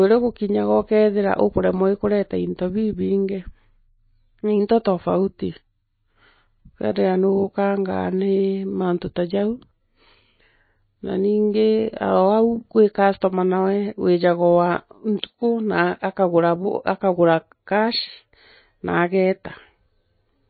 kwirio gukinyaga ukethira ukuremwa ii kureta into bibingi ni inyo tofauti ykethia nuugukangaa ni mantu ta ja una ningi o au kwina customer nawe wiijaga o ntuku na akagura cash, na ageeta.